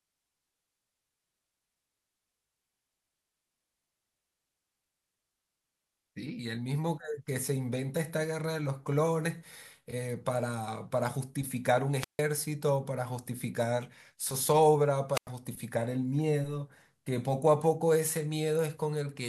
Sí, y el mismo que, que se inventa esta guerra de los clones eh, para, para justificar un ejército, para justificar zozobra, para justificar el miedo, que poco a poco ese miedo es con el